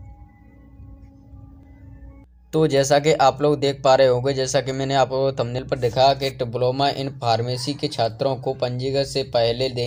तो जैसा कि आप लोग देख पा रहे होंगे जैसा कि मैंने आपको थंबनेल पर देखा कि डिप्लोमा इन फार्मेसी के छात्रों को पंजीकृत से पहले